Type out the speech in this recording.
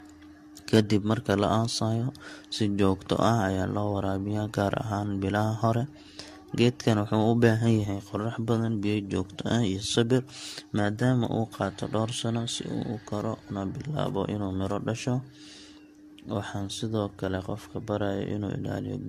Ka dib marka la aasayo, si joogto ah ayaa loo waraabiyaa, gaar ahaan bilaha hore. Geedkan wuxuu u baahan yahay qorrax badan, biyo joogto ah, iyo sabir, maadaama uu qaato dhowr sano si uu u koro una bilaabo inuu miro dhasho. Waxaan sidoo kale qofka barayaa inuu ilaaliyo